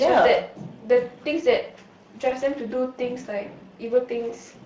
just that the things that judge them to do things like evil things